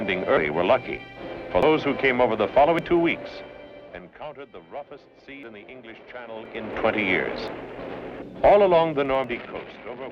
landing early were lucky, for those who came over the following two weeks encountered the roughest seas in the English Channel in 20 years. All along the Normandy coast,